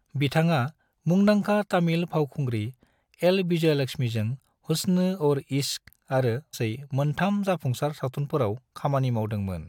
बिथाङा मुंदांखा तमिल फावखुंग्रि एल. विजयलक्ष्मीजों "हुस्न और इश्क" आरो गासै मोनथाम जाफुंसार सावथुनफोराव खामानि मावदों मोन ।